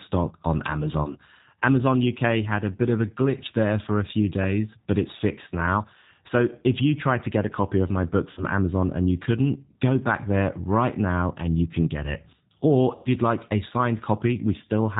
stock on Amazon. Amazon UK had a bit of a glitch there for a few days, but it's fixed now. So if you tried to get a copy of my book Amazon and you couldn't, go back there right now and you can get it. Or you'd like a signed copy, we still